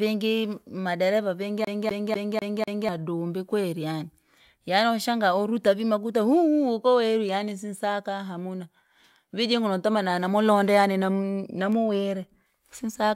vingi madereva vingi na dumbi kweri yani, yaani woshangaa oruta vi makuta wu- wu- wuoko werwi yani sinsaka hamuna. Vii jii ngolatamani na na mulonde yaani namu namuwire, sinsaka